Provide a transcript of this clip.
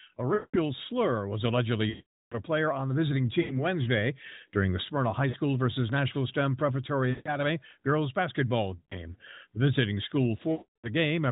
A racial slur was allegedly player on the visiting team Wednesday during the Smyrna High School versus Nashville STEM Preparatory Academy girls basketball game. The visiting school forfeited game